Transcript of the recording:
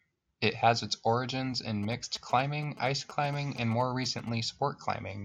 It has its origins in mixed climbing, ice climbing and more recently sport climbing.